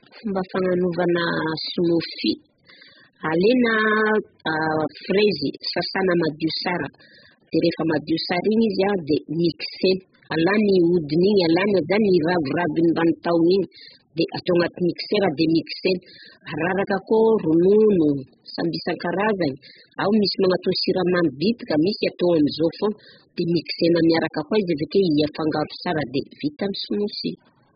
Fomba fagnanaovagna smoothie: alaina frezy, sasana madio sara de rehefa madio sara igny izy an de mixegna, alagna i hodiny igny, alagna zany i raviraviny mbany tahony igny de atao agnaty mixeur de mixena, araraka akao ronono sambisan-karazagny, ao misy magnatosy siramamy bitika, misy atao am'zao foana de mixena miaraka akào izy avkeo i afangaro sara de vita ny smoothie.